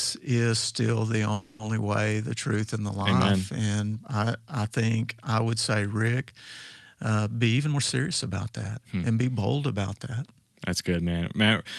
is still the only way, the truth, and the life. Amen. And I, I think I would say, Rick, uh, be even more serious about that hmm. and be bold about that. That's good, man. Matt,